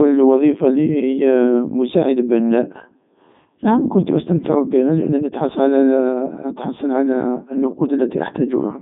وظيفة لي هي مساعد بناء نعم كنت أستمتع بها لأنني أتحصل على النقود التي أحتاجها.